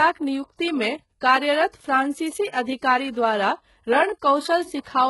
पिताक नियुक्तिमे कार्यरत फ्रांसीसी अधिकारी द्वारा रण कौशल सिखआओल